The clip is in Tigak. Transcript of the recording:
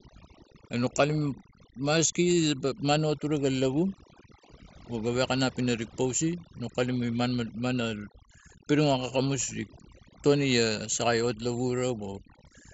enok kalume maski manuat ga lavu or gowek enap rik pase nu kalume mana piringok akamus rik toni a sakai hot lavu ura wo